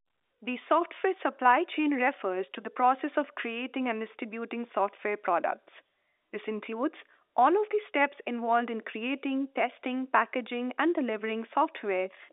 The software supply chain refers to the process of creating and distributing software products. This includes all of the steps involved in creating, testing, packaging, and delivering software